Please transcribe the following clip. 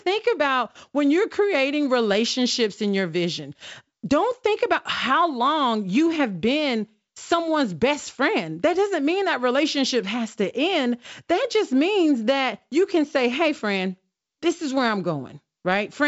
think about when you're creating relationships in your vision, don't think about how long you have been someone's best friend. That doesn't mean that relationship has to end. That just means that you can say, hey, friend, this is where I'm going, right? Friend,